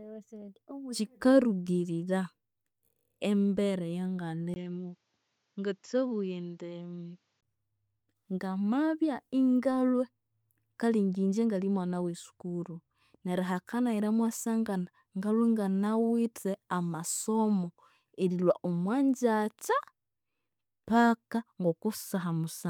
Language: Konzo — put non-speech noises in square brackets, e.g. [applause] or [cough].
[noise] Kyikarugirira embera eyangalimu, ngathabugha indi ngamabya ingalhwe, kale nginje ngali mwana owesukuru. Neryo hakanayiramu iwasangana ingalhwe inganawithe amasomo ngerilhwa omwanjakya paka erihika saha